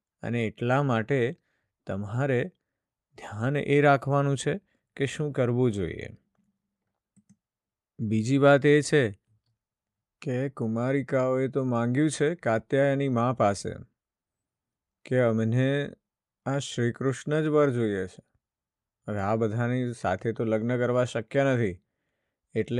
અને એટલા માટે તમારે ધ્યાન એ રાખવાનું છે કે શું કરવું જોઈએ બીજી વાત એ છે કે કુમારિકાઓએ તો માંગ્યું છે કાત્યાયની મા પાસે કે અમને આ શ્રીકૃષ્ણ જ વર જોઈએ છે હવે આ બધાની સાથે તો લગ્ન કરવા શક્ય નથી એટલે